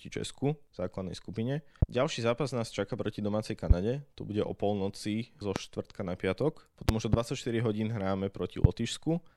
Česku v základnej skupine. Ďalší zápas nás čaká proti domácej Kanade. To bude o polnoci zo štvrtka na piatok. Potom už o 24 hodín hráme proti Lotyšsku